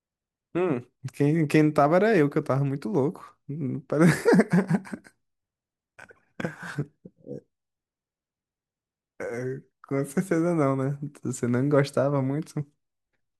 hum, quem, quem não tava era eu, que eu tava muito louco. Hum, pera- Com certeza não, né? Você não gostava muito?